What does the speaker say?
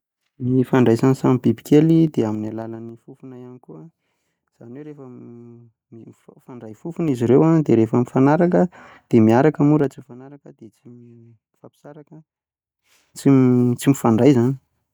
Ny ifandraisan'ny samy bibikely dia amin'ny alalan'ny fofona ihany koa. Izany hoe rehefa mif- mifandray fofona izy ireo an dia rehefa mifanaraka, dia miaraka, moa rehefa tsy mifanaraka dia tsy m, mifandray izany.